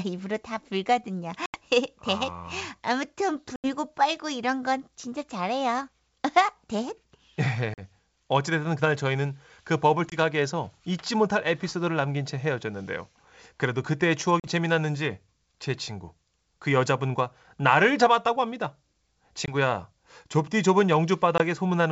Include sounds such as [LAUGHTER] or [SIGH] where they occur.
[LAUGHS] 입으로 다 불거든요. [LAUGHS] 대 아... 아무튼 불고 빨고 이런 건 진짜 잘해요. [LAUGHS] 대 예, 어찌됐든 그날 저희는 그 버블티 가게에서 잊지 못할 에피소드를 남긴 채 헤어졌는데요. 그래도 그때의 추억이 재미났는지 제 친구, 그 여자분과 나를 잡았다고 합니다. 친구야, 좁디 좁은 영주 바닥에 소문나는